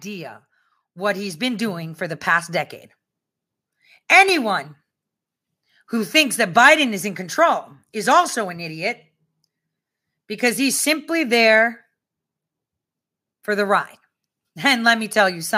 idea what he's been doing for the past decade. Anyone who thinks that Biden is in control is also an idiot because he's simply there for the ride. And let me tell you